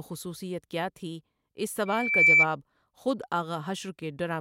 خصوصیت کیا تھی اِس سوال کا جواب خود آغا حشر کے ڈرامے